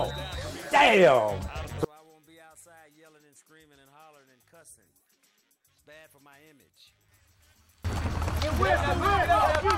Damn. So I won't be outside yelling and screaming and hollering and cussing. It's bad for my image.